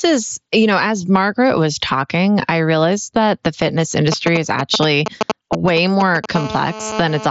is, you know, as Margaret was talking, I realized that the fitness industry is actually way more complex than it's